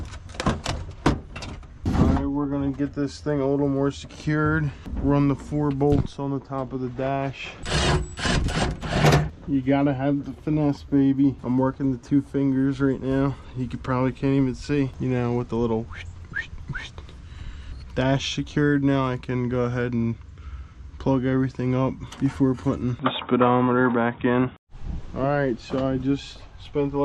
Alright, we're gonna get this thing a little more secured. Run the four bolts on the top of the dash. You gotta have the finesse, baby. I'm working the two fingers right now. You could probably can't even see, you know, with the little whoosh, whoosh, whoosh dash secured now I can go ahead and plug everything up before putting the speedometer back in alright so I just spent the